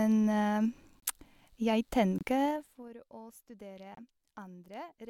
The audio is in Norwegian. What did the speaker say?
Men jeg tenker for å studere andre